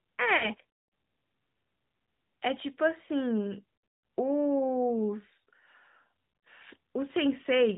É, é tipo assim, os os senseis